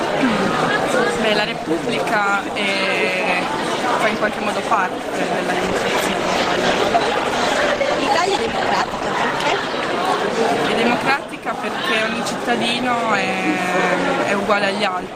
della Repubblica e fa in qualche modo parte della democrazia in Italia. L'Italia è democratica perché? È democratica perché ogni cittadino è, è uguale agli altri,